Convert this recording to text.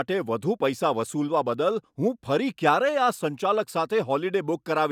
માટે વધુ પૈસા વસૂલવા બદલ હું ફરી ક્યારેય આ સંચાલક સાથે હોલીડે બુક કરાવીશ